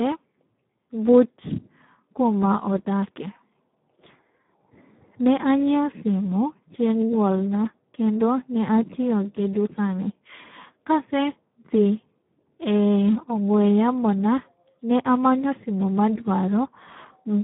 but kuma odake. Ne anyiewo simu chieng' nyuolna kendo ne atiyo gi dukani. Kasedhi e ong'we yamona ne amanyo simu ma adwaro